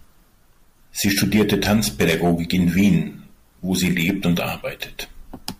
Sie studierte Tanzpädagogik in Wien, wo sie lebt und arbeitet.